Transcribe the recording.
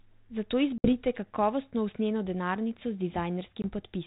Zato izberite kakovostno usnjeno denarnico z dizajnerskim podpisom.